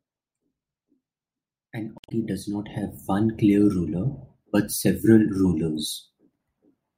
An does not have one clear ruler but several rulers.